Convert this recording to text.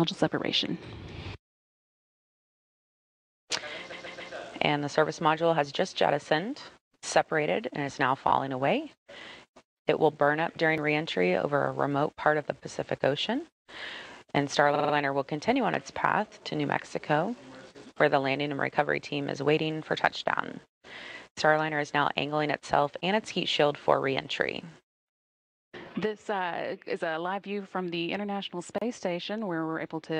module separation. And the service module has just jettisoned, separated, and is now falling away. It will burn up during reentry over a remote part of the Pacific Ocean and Starliner will continue on its path to New Mexico, where the landing and recovery team is waiting for touchdown. Starliner is now angling itself and its heat shield for reentry. This uh, is a live view from the International Space Station where we're able to